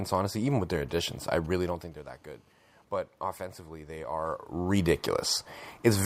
honestly, even with their additions. I really don't think they're that good. But offensively, they are ridiculous. It's